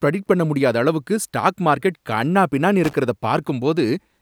predict பண்ண முடியாத அளவுக்கு ஸ்டாக் மார்க்கெட் கன்னாபின்னான்னு இருக்கறத பார்க்கும்போது